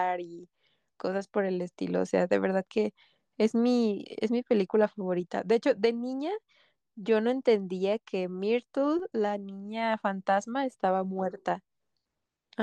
y cosas por el estilo, o sea, de verdad que... Es mi, es mi película favorita. De hecho, de niña yo no entendía que Myrtle, la niña fantasma, estaba muerta.